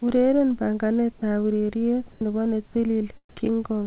ureren panganet ab ureryet nebo netilil kingkong